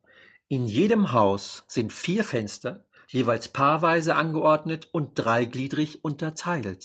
In jedem Haus sind vier Fenster, jeweils paarweise angeordnet und dreigliedrig unterteilt.